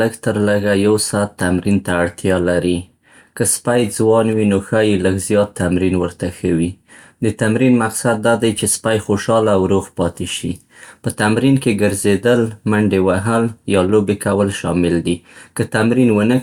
لږ تر لږه یو ساعت تمرین ته اړتیا لري. که سپی ځوان وي، نو ښايي لږ زیات تمرین ورته ښه وي. د تمرین مقصد دا دی چې سپی خوشاله او روغ پاتې شي. په تمرین کې ګرځېدل، منډې وهل، یا لوبې کول شامل دي. که تمرین و نه